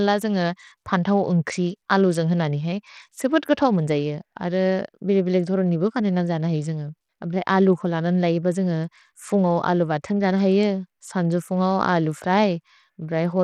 नलन जन्ग् पन्थौ उन्ग्क्रि अलु जन्ग् नने हैये। सेपत् कथौ मन्जये। अर बेले-बेलेक् जोरो निबु कने नने जने हैये जन्ग्। अप्रए अलु खुलन नलैब जन्ग् फुन्गो अलु बतेन्ग् जने हैये। सन्जो फुन्गो अलु फ्रै। अप्रए